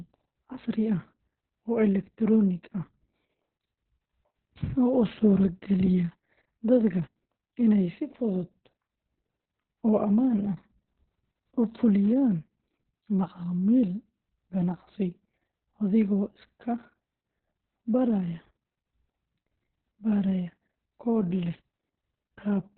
casri ah oo elektaroonig ah oo u suurageliya dadka inay si fudud oo ammaan ah u fuliyaan macaamil ganacsi adigoo iska baraya koodh leh qaab